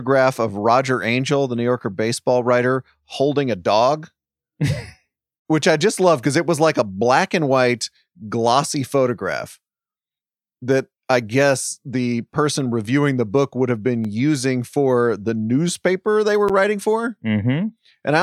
photograph of Roger Angell, the New Yorker baseball writer, holding a dog, which I just love because it was like a black and white glossy photograph that I guess the person reviewing the book would have been using for the newspaper they were writing for. Mm-hmm. And I